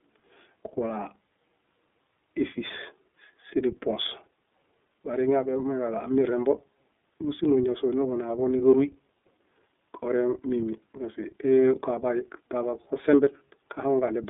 kulaa, íṗis, síripuõs. Bariŋeafiamikalo amirembo musimo ñáso niġunaaḃo níġarui. Oreŋ mími kaḃaisemben kahaŋu kaɭew